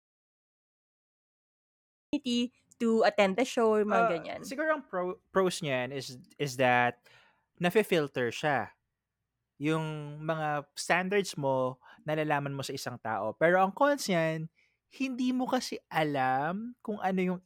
nangyari opportunity to attend the show, mga uh, ganyan. Siguro ang pro- pros niyan is is that na filter siya yung mga standards mo, nalalaman mo sa isang tao. Pero ang cons niyan, hindi mo kasi alam kung ano yung